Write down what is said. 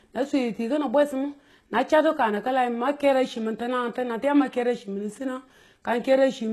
nan swedu kini bwesimu nan chadu ka ni kileng ma kere shi min tinan, kan kereng chi